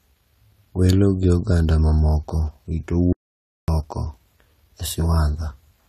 Welo gi oganda mamoko rito oko e siwandha.